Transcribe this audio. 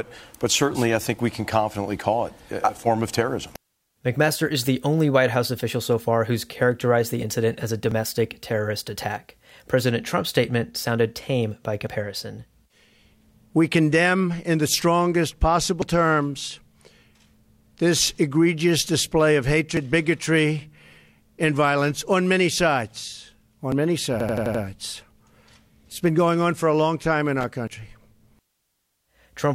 but certainly I think we can confidently call it a form of terrorism. McMaster is the only White House official so far who's characterized the incident as a domestic terrorist attack. President Trump's statement sounded tame by comparison. We condemn in the strongest possible terms this egregious display of hatred, bigotry, and violence on many sides on many sides. It's been going on for a long time in our country. Trump